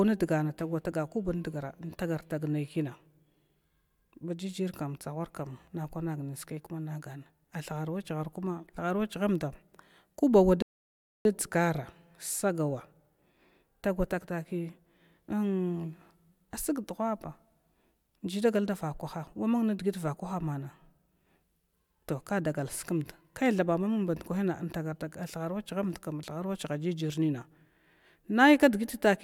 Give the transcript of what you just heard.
ndgana tagwataga kobau ndgara ihtagar taga nekina majijir kam tsaghar kam nakwanagnin kskai kai kuma innagan thuha wakyahamda kobauwada dʒugara sagawa tagwatagtaki n asg dugwaba ji dagadavakah duguwaba wamun dugu vakwa mata ka dagal kskmd kai thaba ma mun band kwahina in tagartag thughwarawakyahamd kan thughra wakyagha jir jir nina mai kdgiti da